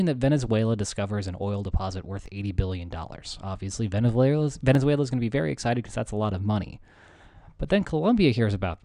that Venezuela discovers an oil deposit worth $80 billion. Obviously, Venezuela is going to be very excited because that's a lot of money. But then Colombia hears about